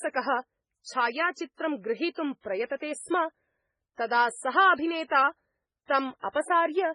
छायाचित्रं ग्रहीतुं प्रयतते स्म तदा सः अभिनेता तम् अपसार्य,